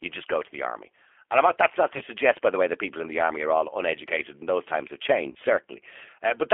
You just go to the army. And I'm not, that's not to suggest, by the way, that people in the army are all uneducated, and those times have changed, certainly. Uh, but